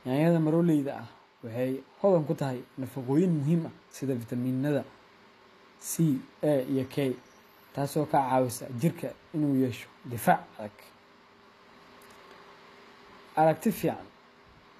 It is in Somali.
yanyada maroleyda ah waxay hodan ku tahay nafaqooyin muhiim ah sida fiitamiinada C, A, iyo K, taasoo ka caawisa jirka in uu yeesho difaac adag, aragti fiican,